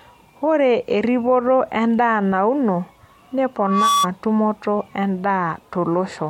Ore erripoto endaa nauno neponaa tumoto endaa tolosho.